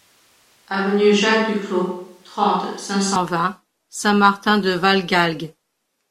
Avenue Jacques Duclos, trente, cinq cent vingt Saint-Martin-de-Valgalgues